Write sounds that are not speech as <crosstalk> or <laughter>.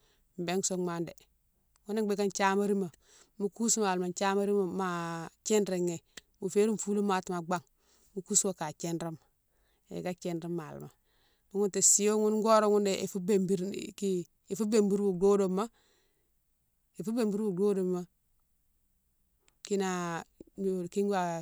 béne souma dé, ghounné bigué u'thiamarima mo kousou malima u'thiamarima ma thirighi mo féine foulou matima an baghme mo kousou ka thirine ma ila thirine malima, wouté siyone ghoune- ghoune horé ghoune ifou bimbiri ki, ifou bimbiri wo dodoma, ifou bimbiri wo dodoma kinan <hesitation> kina